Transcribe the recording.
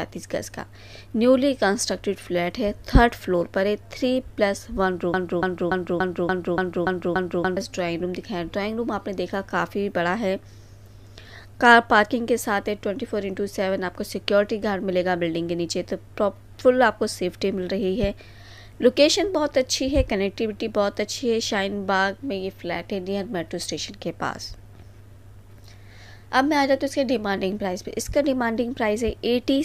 गज का newly constructed flat है थर्ड फ्लोर पर है three plus one room plus drawing room दिखाया ड्राइंग रूम आपने देखा काफ़ी बड़ा है कार पार्किंग के साथ है ट्वेंटी फोर इंटू सेवन आपको सिक्योरिटी गार्ड मिलेगा बिल्डिंग के नीचे तो फुल आपको सेफ्टी मिल रही है लोकेशन बहुत अच्छी है कनेक्टिविटी बहुत अच्छी है शाइन बाग में ये फ्लैट है नियर मेट्रो स्टेशन के पास अब मैं आ जाती हूँ इसके डिमांडिंग प्राइस पे इसका डिमांडिंग प्राइस है एटी